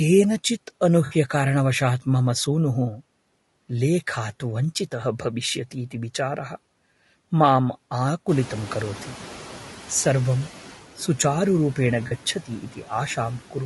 केनचित् अनूह्यकारणवशात् मम सूनुः लेखात् वञ्चितः भविष्यति इति विचारः मां आकुलितं करोति, सर्वं सुचारुरूपेण गच्छति इति आशां